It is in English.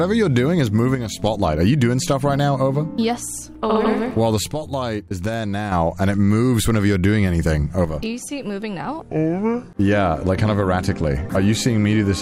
you're doing is moving a spotlight. Are you doing stuff right now, Over? Yes, over. Well, the spotlight is there now, and it moves whenever you're doing anything. Over. Do you see it moving now? Over? Yeah, like kind of erratically. Are you seeing me do the